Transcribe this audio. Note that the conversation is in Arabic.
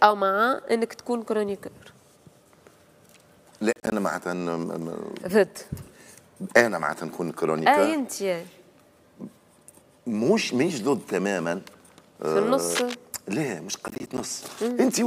او مع انك تكون كرونيكر لا انا معناتها ضد انا معناتها نكون كرونيكر اي انت مش مش ضد تماما في النص أه، لا مش قضيه نص انت